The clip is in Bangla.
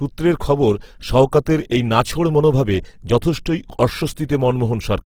সূত্রের খবর, শওকতের, এই নাছোড় মনোভাবে, যথেষ্টই, অস্বস্তিতে মনমোহন সরকার